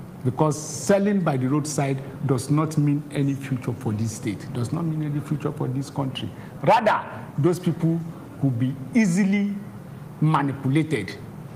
Because selling by the roadside does not mean any future for this state, does not mean any future for this country. Rather, those people could be easily manipulated